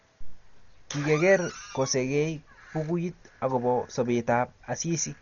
Kiker koserei bukuit agobo sobetab Asisi